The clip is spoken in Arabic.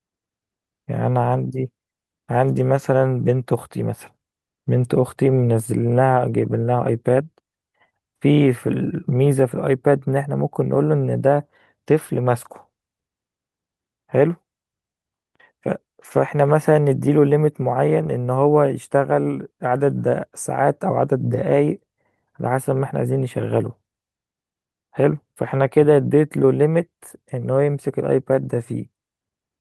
يعني أنا عندي عندي مثلا بنت أختي مثلا بنت أختي منزل لها جايب لها أيباد في في الميزة في الأيباد إن إحنا ممكن نقول له إن ده طفل ماسكه حلو ف- فإحنا مثلا نديله ليميت معين إن هو يشتغل عدد د- ساعات أو عدد دقايق على حسب ما إحنا عايزين نشغله حلو فإحنا كده اديت له ليميت إن هو يمسك الأيباد ده فيه